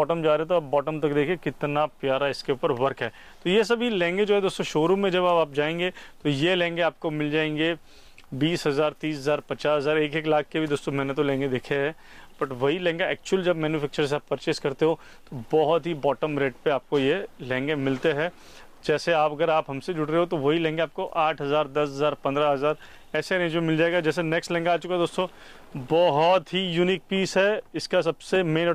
bottom जा रहे तो आप बॉटम तक देखिए कितना प्यारा इसके ऊपर वर्क है तो ये सभी लहंगे जो है दोस्तों शोरूम में जब आप जाएंगे तो ये लहंगे आपको मिल जाएंगे बीस हज़ार तीस हज़ार पचास हज़ार एक एक लाख के भी दोस्तों मैंने तो लहंगे देखे हैं बट वही लहंगा एक्चुअल जब मैन्युफैक्चर से आप परचेस करते हो तो बहुत ही बॉटम रेट पे आपको ये लहंगे मिलते हैं जैसे आप अगर आप हमसे जुड़ रहे हो तो वही लहंगे आपको आठ हज़ार दस हज़ार पंद्रह हज़ार ऐसे रेंज में मिल जाएगा जैसे नेक्स्ट लहंगा आ चुका है दोस्तों बहुत ही यूनिक पीस है इसका सबसे मेन